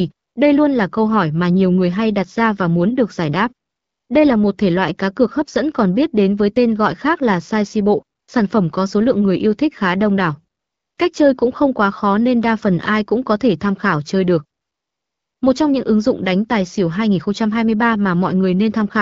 Đây luôn là câu hỏi mà nhiều người hay đặt ra và muốn được giải đáp. Đây là một thể loại cá cược hấp dẫn còn biết đến với tên gọi khác là sai si bộ, sản phẩm có số lượng người yêu thích khá đông đảo. Cách chơi cũng không quá khó nên đa phần ai cũng có thể tham khảo chơi được. Một trong những ứng dụng đánh tài xỉu 2023 mà mọi người nên tham khảo